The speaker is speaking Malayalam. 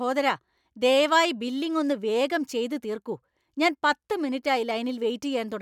സഹോദരാ, ദയവായി ബില്ലിങ് ഒന്ന് വേഗം ചെയ്തു തീര്‍ക്കൂ! ഞാൻ പത്ത് മിനിറ്റായി ലൈനിൽ വെയിറ്റ് ചെയ്യാൻ